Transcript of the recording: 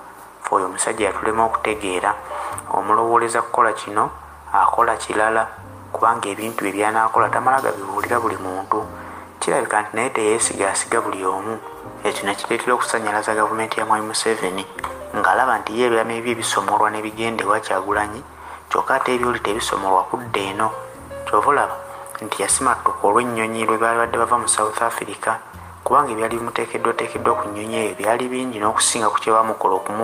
fe oyo omusajja yatulema okutegeera omulowooleza kukola kino akola kirala kubanga ebintu ebyanakola tamala gabibuulira buli muntu kirabika nti naye teyeesigaasiga buli omu ekyo nekireetera okusanyalaza gavumenti ya mwami museveni ngaalaba nti ye ebyama ebyo ebisomolwa nebigendebwa kyagulanyi kyokka ate ebyoli tebisomolwa kudda eno kyovaolaba nti yasimatuka olwenyonyi lwe baali badde bava mu south africa kubanga ebyali bimuteekeddwateekeddwa ku nyonyi eyo byali bingi n'okusinga ku kye bamukola